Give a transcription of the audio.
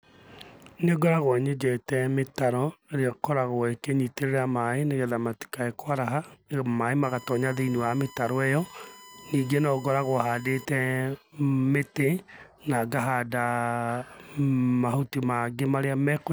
Nĩngoragwo nyenjete mĩtaro, ĩrĩa ĩkoragwo ĩkĩnyitĩrĩra maĩ nĩgetha matikae kwaraha, maĩ magatonya thĩ-inĩ wa mĩtaro ĩyo, ningĩ no ngoragwo handĩte mĩtĩ, na ngahanda mahuti mangĩ marĩa